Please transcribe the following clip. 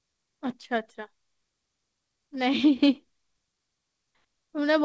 अच्छा अच्छा नहीं तुमने